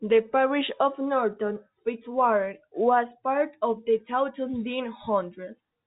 The parish of Norton Fitzwarren was part of the Taunton Deane Hundred.